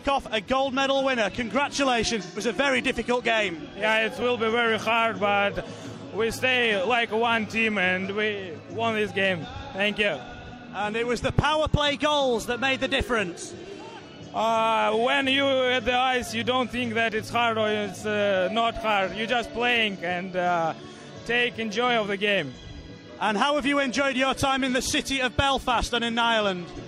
a gold medal winner. Congratulations, was a very difficult game. Yeah, it will be very hard, but we stay like one team and we won this game. Thank you. And it was the power play goals that made the difference. Uh, when you at the ice, you don't think that it's hard or it's uh, not hard. You're just playing and uh, take enjoy of the game. And how have you enjoyed your time in the city of Belfast and in Ireland?